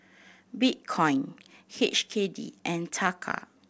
Bitcoin H K D and Taka